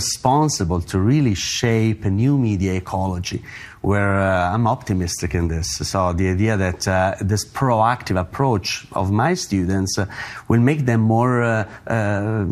responsible to really shape a new media ecology where uh, I'm optimistic in this. So the idea that uh, this proactive approach of my students uh, will make them more, uh, uh,